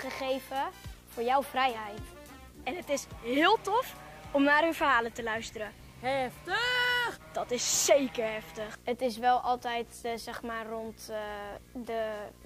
gegeven voor jouw vrijheid. En het is heel tof om naar hun verhalen te luisteren. Heftig! Dat is zeker heftig. Het is wel altijd eh, zeg maar rond eh, de